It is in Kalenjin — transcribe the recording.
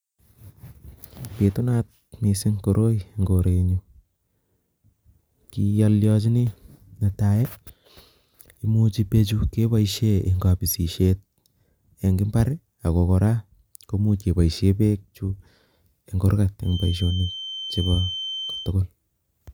Pitunat missing koroimemg Koren nyuun amun peechuuu kebaishee Eng kaspissheet akotnkora kebaishee Eng kurgat